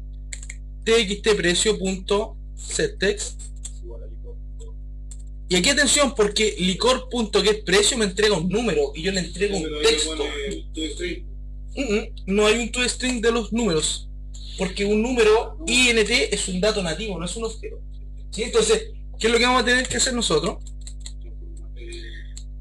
txtprecio.settext y aquí atención, porque licor.getPrecio me entrega un número y yo le entrego un texto. no hay un toString de los números. Porque un número INT es un dato nativo, no es un objeto. Entonces, ¿qué es lo que vamos a tener que hacer nosotros?